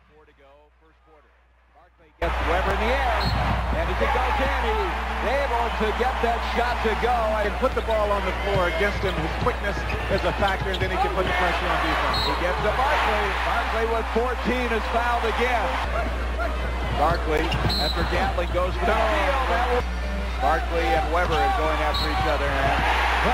gets Webber in the air. And as it goes in, he's able to get that shot to go. And put the ball on the floor against him. His quickness is a factor, and then he can put the pressure on defense. He gets to Barkley. Barkley with 14 is fouled again. Barkley, after Gatling goes for the field. Barkley and Webber are going after each other. Tough